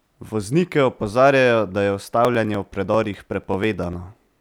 Voznike opozarjajo, da je ustavljanje v predorih prepovedano!